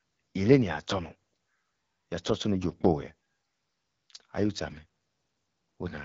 ilei nia tchoronornh? yah tchor-tchor neijei okpo-yah ah-you-tcha-ah-meh, ona'h